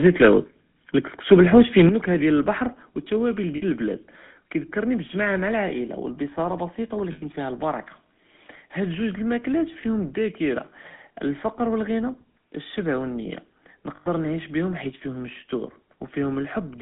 בִּזִית לעוּד, לכְּסכְּסו בִּלחוּת פיהא נְכַּה דיאל לְבְּחַר ו לתְוַאבֶּל דיאל לְבְּלאד, כִּיכְּדְכרנִי בִּגְ׳מאעָה מעא לעאִילָה, לבִּיצאר בסִיט ולכִּין פיהא לבראכָּה, האד זוּז מעכְּלאת פִיהוּם דָאכְּרָה, לפקּר ו לְע׳נָא לְשְׁבַּע ו לנִיַה, נקדר נְעִישׁ בִּיהוּם חִית פִיהוּם לגְ׳דוּר ו פִיהוּם לחוּבְּ